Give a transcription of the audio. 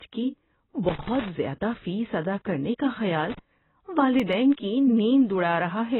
کی بہت زیادہ فیس ادا کرنے کا خیال والدین کی نیند اڑا رہا ہے۔